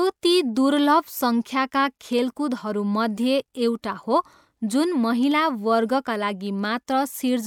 ती दुर्लभ सङ्ख्याका खेलकुदहरूमध्ये एउटा हो जुन महिला वर्गका लागि मात्र